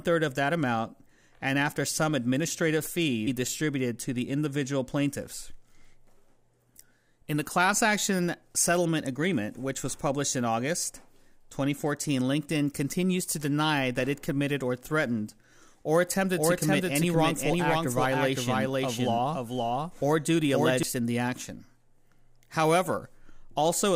third of that amount, and after some administrative fees, distributed to the individual plaintiffs. In the class action settlement agreement, which was published in August 2014, LinkedIn continues to deny that it committed or threatened or attempted to commit any wrongful act or violation of law or duty alleged in the action. However, also,